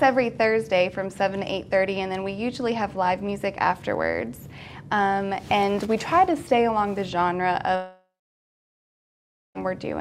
every Thursday from 7 to 8.30, and then we usually have live music afterwards. Um, and we try to stay along the genre of we're